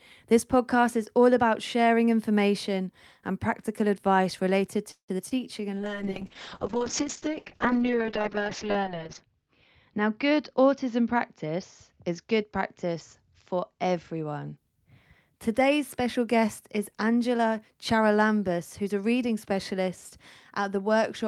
This podcast is all about sharing information and practical advice related to the teaching and learning of autistic and neurodiverse learners. Now, good autism practice is good practice for everyone. Today's special guest is Angela Charalambus, who's a reading specialist at the Workshop